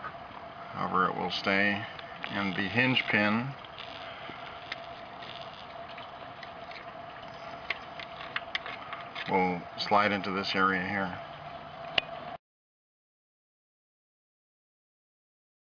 however it will stay and the hinge pin will slide into this area here